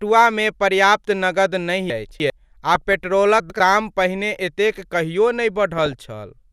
बटुआमे पर्याप्त नगद नहि अछि आ पेट्रोलक दाम पहिने एतेक कहियो नहि बढ़ल छल।